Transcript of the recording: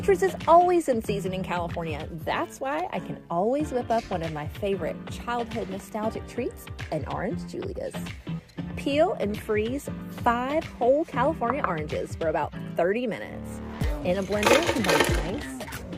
Citrus is always in season in California. That's why I can always whip up one of my favorite childhood nostalgic treats an orange Julius. Peel and freeze five whole California oranges for about 30 minutes. In a blender, combine ice,